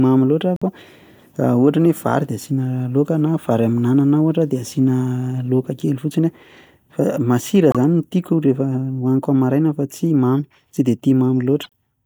mamy loatra ahako, ohatra ny hoe vary de asiana laoka na vary amin'anana ohatra de asiana laoka kely fotsiny fa masira no tiako rehefa hohaniko am'maraina fa tsy mamy, tsy de tia mamy loatra.